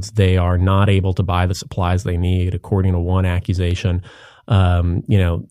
They are not able to buy the supplies they need, according to one accusation um, you know